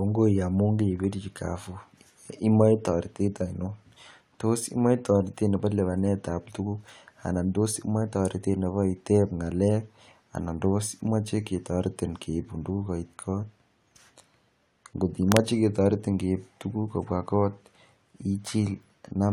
Kongoi amuun kaibichi kaafo, imoe toretet ainon, tos imoe toretet nebo libanetab tuguk anan tos imoe toretet nebo iteb ng'alek anan tos imoe ketoretin akeibun tuguk koit kot kotimoche ketoretin keib tuguk kobua kot ichil